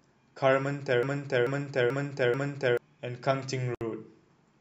Carmen Terrace and Kang Ching Road